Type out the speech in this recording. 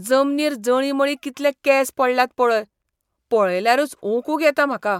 जमनीर जळींमळीं कितले केंस पडल्यात पळय. पळयल्यारूच ओंकूंक येता म्हाका.